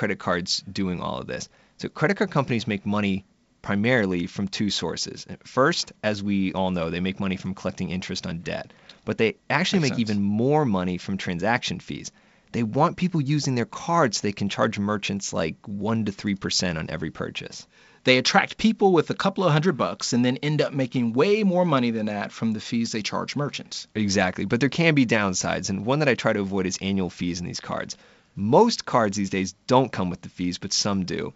credit cards doing all of this? So credit card companies make money primarily from two sources. First, as we all know, they make money from collecting interest on debt, but they actually Makes make sense. even more money from transaction fees. They want people using their cards so they can charge merchants like 1 to 3% on every purchase. They attract people with a couple of hundred bucks and then end up making way more money than that from the fees they charge merchants. Exactly, but there can be downsides, and one that I try to avoid is annual fees in these cards. Most cards these days don't come with the fees, but some do.